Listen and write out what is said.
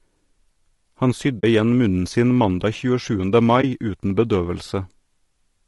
- Han sydde igjen munnen sin mandag 27. mai uten bedøvelse.